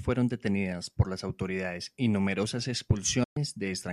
fueron detenidas por las autoridades y numerosas expulsiones de